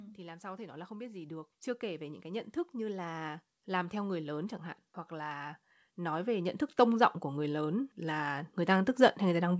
thì làm sao có thể nói là không biết gì được chưa kể về những cái nhận thức như là làm theo người lớn chẳng hạn hoặc là nói về nhận thức tông giọng của người lớn là người ta đang tức giận hay người ta đang vui